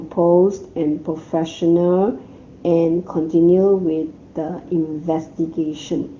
composed and professional and continue with the investigation